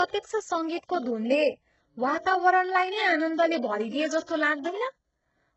प्रत्यक्ष सङ्गीतको धुनले वातावरणलाई नै आनन्दले भरिदएजस्तो लाग्दैन?